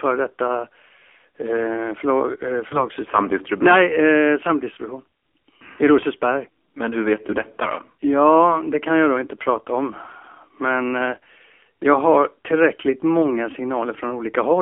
för detta eh, förlag, eh, förlagssystem. Samdistribution? Nej, eh, samdistribution. I Rosersberg. Men hur vet du detta då? Ja, det kan jag då inte prata om. Men eh, jag har tillräckligt många signaler från olika håll